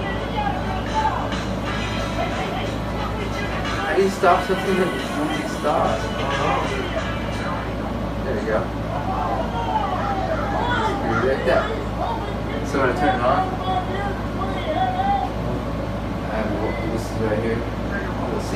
How do you stop something that won't be stopped? There you go. Just like that. So when I turn it on, I have this is right here. The